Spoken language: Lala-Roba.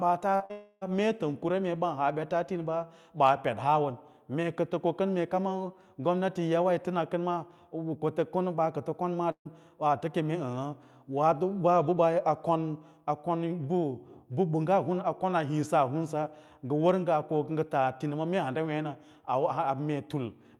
ɓaata tinima mee tən kura mee ɓan haa ɓeta a tinima ɓaa ped hawon mee kə tə ko kən mee kama gomnati yi yawa yitə na kən ma mee ko tə kono ɓaatə kon dəm baatə ke m ə̌ə̌ a kon mbəɓa ngaa a kona hiĩ sa hunsa ngə wər ngaa ko kə ngə taa tinima pə mee handa wěě na awoa mee tul